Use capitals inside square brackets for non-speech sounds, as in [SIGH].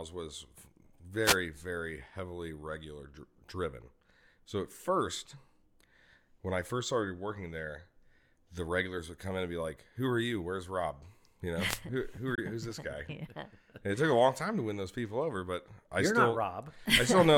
was very very heavily regular dr- driven so at first when I first started working there the regulars would come in and be like who are you where's Rob you know, [LAUGHS] who, who are, who's this guy? [LAUGHS] yeah. It took a long time to win those people over, but I You're still not Rob. I still know